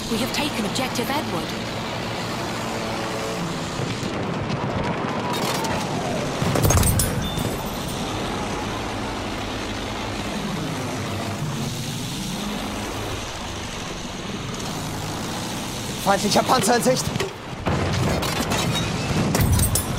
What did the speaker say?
We have taken objective Edward. Feindlicher Panzer in Sicht!